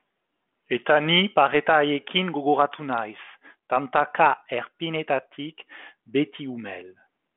Eta ni pareta haiekin gogoratu naiz, tantaka erpinetatik, beti umel.